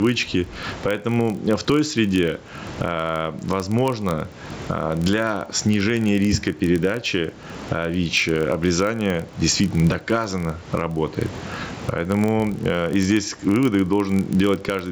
привычки. Поэтому в той среде, а, возможно, а, для снижения риска передачи а, ВИЧ, э, обрезание действительно доказано работает. Поэтому э, и здесь выводы должен делать каждый